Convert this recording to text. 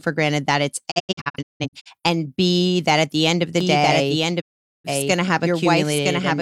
for granted that it's A, happening, and B, that at the end of the day, wife's going to have accumulated